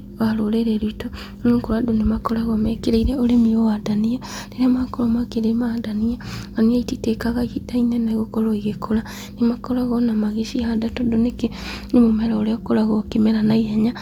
wa rũrĩrĩ ruitũ, nĩgũkorwo andũ nĩmakoragwo mekĩrĩire ũrĩmi ũyũ wa ndania. Rĩrĩa makorwo makĩrĩma ndania, ndania ititĩkaga ihinda inene gũkorwo igĩkũra, nĩmakoragwo ona magĩcihanda tondũ nĩ mũmera ũrĩa ũkoragwo ũkĩmera naihenya,